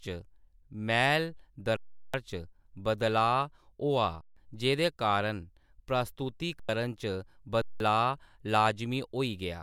च महल दरबार च बदलाऽ होआ जेह्दे कारण प्रस्तुतिकरण च बदलाऽ लाजमी होई गेआ।